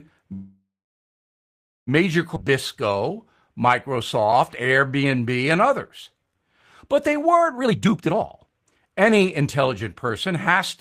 major Nabisco, Microsoft, Airbnb, and others. But they weren't really duped at all. Any intelligent person has to